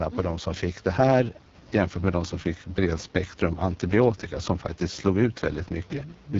på mm. de som fick det här jämfört med de som fick bredspektrum antibiotika som faktiskt slog ut väldigt mycket mm.